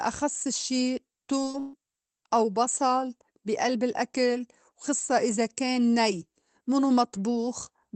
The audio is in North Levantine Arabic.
أخصّ اشّي توم أو بصل بي ألب الأكل خِصّة إذا كان ني مِنو مطبوخ